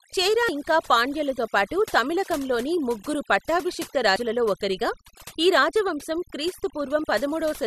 చేరా ఇంకా పాండ్యలతో పాటు తమిళకంలోని ముగ్గురు పట్టాభిషిక్త రాజులలో ఒకరిగా, ఈ రాజవంశం క్రీస్తు పూర్వం పదమూడువ